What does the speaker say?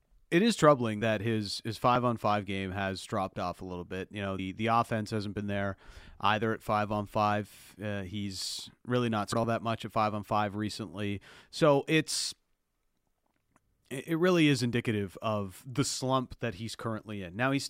it is troubling that his his five on five game has dropped off a little bit. You know, the the offense hasn't been there either at five on five. Uh, he's really not all that much at five on five recently. So it's it really is indicative of the slump that he's currently in. Now he